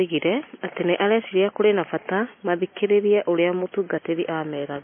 oigire, atĩ nĩ areciria kũrĩ na bata mathikĩrĩria ũrĩa Mũtungatĩri ameraga.